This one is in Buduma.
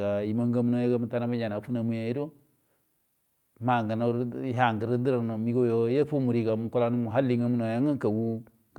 nga mujai no funo mu yero han ngeno han ruda diran yo mego ri gam fudo muchalli yede daji